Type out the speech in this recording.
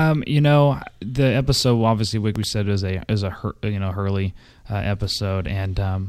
Um, you know, the episode obviously, like we said, is a is a you know Hurley uh, episode, and um,